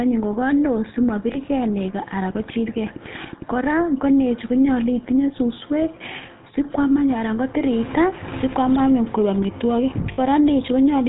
anyun ko kot neo simabir kei nego anan kochil gei kora ko nechu konyalu itinye suskwek sikwam anun ana kotir ita sikwam anyun koek amitwokik kora nechu konyalu